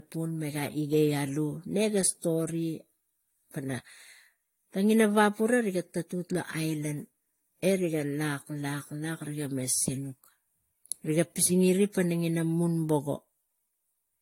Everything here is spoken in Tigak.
lapun, igei alu e stori pana tang ina vap ura tatuk lo ailan, e riga lak, lak, lak e riga sinuk rig pising i ri pana ri mumbogo